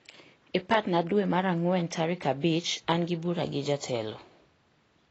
iparna dwe mar angwen tarik abich an gi bura gi jatelo